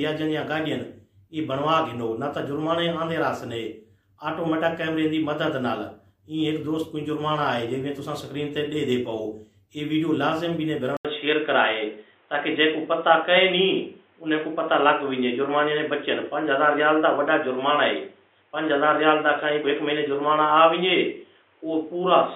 या जंहिंजा गाॾियुनि ये बनवा गिनो न त जुर्माने आंदे रास ने ऑटोमेटिक कैमरे की मदद नाल ई एक दोस्त कोई जुर्माना आहे जंहिंमें तुसा स्क्रीन ते ॾे दे पओ इहे वीडियो लाज़िम भी ने बहिराणो शेयर कराए ताकि जेको पता कयनि उन को पता लग वञे जुर्माने ने बचनि पंज हज़ार रियाल जा वॾा जुर्माना है पंज हज़ार रियाल जा काई हिकु महीने जुर्माना आ वञे ਉਹ ਪੂਰਾ